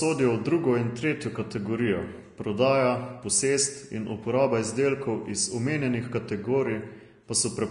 sodijo v drugo in tretjo kategorijo, prodaja, posest in uporaba izdelkov iz omenjenih kategorij pa so